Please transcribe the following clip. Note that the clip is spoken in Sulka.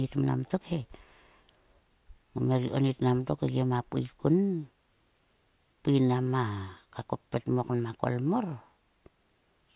mram tok he. Ngom her konit mnam kgem a pui kun. A pui nama, ka koppet nmok nama kol mor